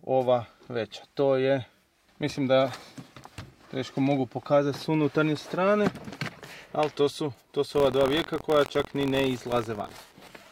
ova veća. To je, mislim da teško mogu pokazati s unutarnje strane, ali to su, to su ova dva vijeka koja čak ni ne izlaze van.